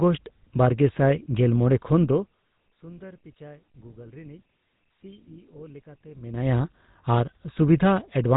August ᱵᱟᱨᱜᱮᱥᱟᱭ ᱮᱞᱢᱚᱲᱮ ᱠᱷᱚᱱ ᱫᱚ ᱥᱩᱱᱫᱚᱨ ᱯᱤᱪᱟᱭ ᱜᱩᱜᱚᱞ ᱨᱤᱱᱤᱡ ᱥᱤᱹᱤᱹᱚ ᱞᱮᱠᱟᱛᱮ ᱢᱮᱱᱟᱭᱟᱡᱟᱭ ᱟᱨ ᱥᱩᱵᱤᱫᱷᱟᱮᱰᱷᱮᱴᱟᱡᱽ